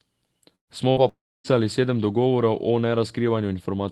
Smo pa podpisali sedem dogovorov o nerazkrivanju informacij.